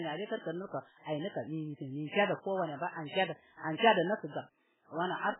duniya áré kərkərə nəkə ay nəkə mi mikə min kpedə, kowana bə an kpedə. An kpedənə kə gam wan an artə